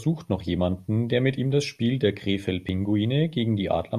sucht noch jemanden, der mit ihm das Spiel der Krefeld Pinguine gegen die Adler